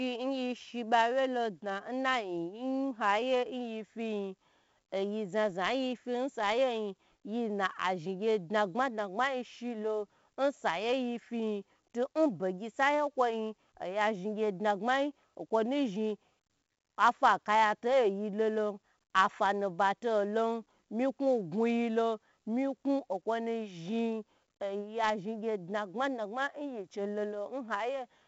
yishiba wyelo dna yi yinnhaye yifiyi oyi zaza yi na zhn gye dngbmayi dagbmayi shilo nsayeyi fiyin nbugyi saye kwo yin oya zhn gye dnagba yi okwo nuzhu afa kaya toyi lolon afanuba tolon miku okwo nu zhn ya yin gye dna gbmayi da gbme yiche lolo